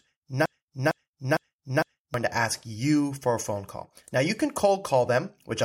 going to ask you for a phone call. Now, you can cold call them, which I